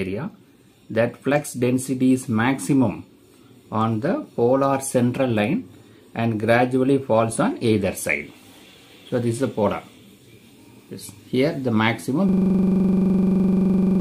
area that flux density is maximum on the polar central line and gradually falls on either side. So this is the polar. This, here the maximum